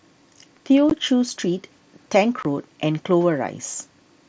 Tew Chew Street Tank Road and Clover Rise